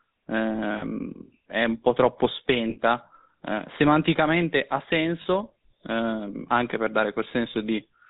ehm, è un po' troppo spenta. semanticamente ha senso, ehm, anche per dare quel senso di